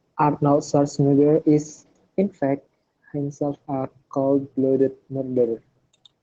Arnold Schwarzenegger is, in fact, himself a cold blooded murderer.